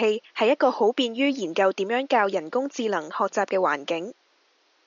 戲係一個好便於研究點樣教人工智能學習嘅環境